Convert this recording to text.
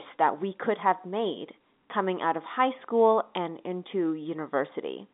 that we could have made coming out of high school and into university.